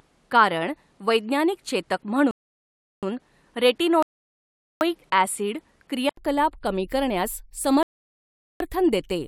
कारण वैज्ञानिक चेतक म्हणून रेटिनोइक ॲसिड क्रियाकलाप कमी करण्यास समर्थन देते.